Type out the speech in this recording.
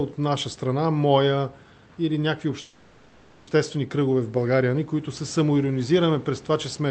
от наша страна, моя или някакви обществени кръгове в България, нали, които се самоиронизираме през това, че сме